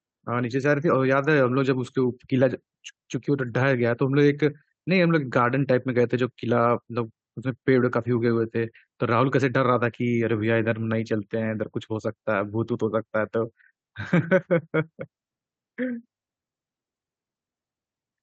हाँ नीचे से आ रही थी और याद है हम लोग जब उसके ऊप- किला ज- चु- चूंकि वो ढह गया तो हम लोग एक नहीं हम लोग गार्डन टाइप में गए थे जो किला मतलब उसमें पेड़ काफी उगे हुए थे तो राहुल कैसे डर रहा था कि अरे भैया इधर हम नहीं चलते हैं इधर कुछ हो सकता है भूत भूत हो सकता है तो